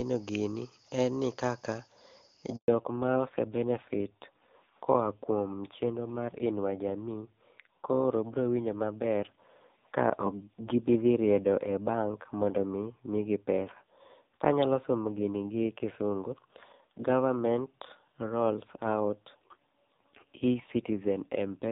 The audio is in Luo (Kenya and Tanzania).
gini en ni kaka jokma ose benefit koa kuom chenro mar inua jamii koro browinjo maber ka okgibidhi riedo e bank mondo mi migi pes. Ka anya somo gini gi kisungu: Government rolls out e-citizen m-pesa